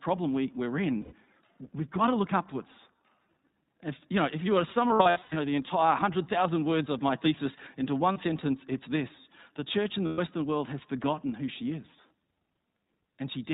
problem we, we're in, we've got to look upwards if you, know, if you were to summarize you know, the entire 100,000 words of my thesis into one sentence, it's this The church in the Western world has forgotten who she is, and she